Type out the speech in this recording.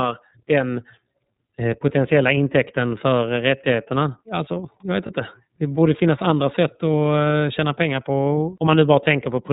den eh, potentiella intäkten för rättigheterna. Alltså, jag vet inte. Det borde finnas andra sätt att eh, tjäna pengar på om man nu bara tänker på